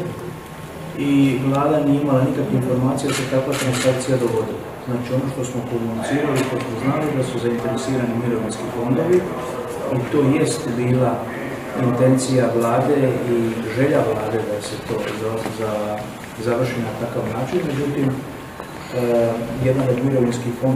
i vlada nije imala nikakve informacije da se takva transakcija dogodila. Znači ono što smo komunicirali, to smo znali da su zainteresirani mirovinski fondovi i to jest bila intencija vlade i želja vlade da se to završi na takav način, međutim, eh, jedan od mirovinskih